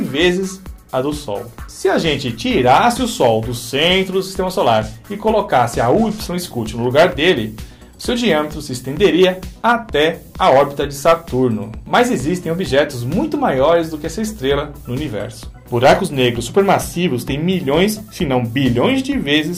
vezes a do Sol. Se a gente tirasse o Sol do centro do sistema solar e colocasse a UY Scout no lugar dele, seu diâmetro se estenderia até a órbita de Saturno. Mas existem objetos muito maiores do que essa estrela no universo. Buracos negros supermassivos têm milhões, se não bilhões de vezes